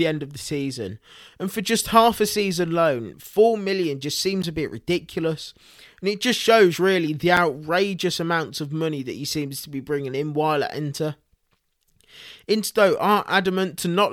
end of the season. And for just half a season loan, 4 million just seems a bit ridiculous. And it just shows really the outrageous amounts of money that he seems to be bringing in while at Inter. though are adamant to not